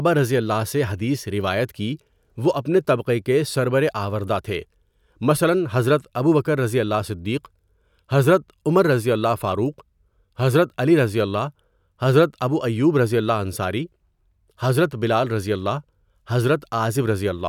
صحابہؓ سے حدیث روایت کی وہ اپنے طبقہ کے سربر آوردہ تھے مثلاً حضرت ابو بکرؓ صدیق، حضرت عمرؓ فاروق ، حضرت علیؓ، حضرت ابو ایوبؓ انصاری، حضرت بلالؓ، حضرت عازبؓ.